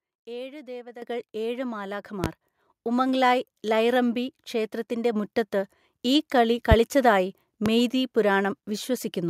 (ഏഴ് ദേവതകൾ ഏഴ് മാലാഖമാർ) ഉമങ് ലായ് ലൈറംബി ക്ഷേത്രത്തിൻ്റെ മുറ്റത്ത് ഈ കളി കളിച്ചതായി മെയ്തി പുരാണം വിശ്വസിക്കുന്നു.